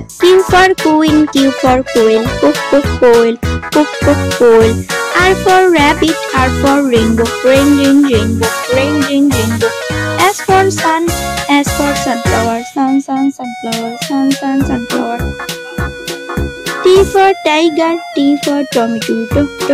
Q for queen, Q for quail, Q, Q, quail, Q, Q, quail. R for rabbit, R for rainbow, rain, rain, rainbow, rain, rain, rainbow. S for sun, S for sunflower, sun, sun, sunflower, sun, sun, sunflower. for tiger, T for tomato, to,